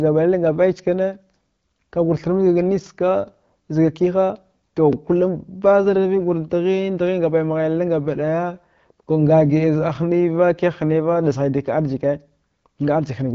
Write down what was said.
liling gabɗai chkanekaghur thrama zgaga nischka zga kiha to kullum bazarvigur dghin dghine, gabɗain mghay siling gabɗai mghaya to nga giɗa zɗa hniva kiha hniva da sghaikiha arjike nga arjikhni